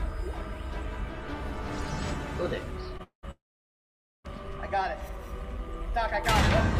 Oh, Codex. I got it. Doc, I got it.